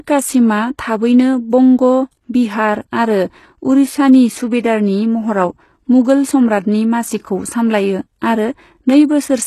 कासिमा थाबैनो बंग', बिहार आरो उरिछानि सुबेदारनि महराव मुगल सम्रातनि मासिखौ सामलायो आरो नै बोसोरसिम